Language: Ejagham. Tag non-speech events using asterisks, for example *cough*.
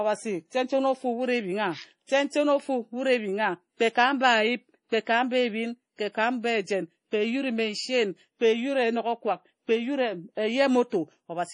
Obhase chen chen ofu wut e bhing a chen chen wut e bhing a kpe ka mba ayip kpe ka mba ebhin kpe ka mba ejen. E yuri *unintelligible* mechine kpe e yut i enoghokwak *unintelligible* kpee yut eye moto *unintelligible* Obhasi